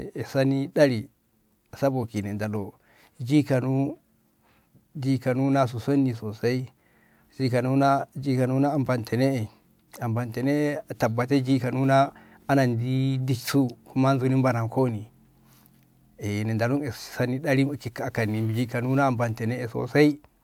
sani ɗari sabo ki na dolo jikanu jikanuna su sanni sosai jikanu jikanu na ambanta ne'e tabbate jikanuna anandi dishsu kuma nzuni banankoni e na dolo na iti sani ɗari a kani jikanuna ambanta ne sosai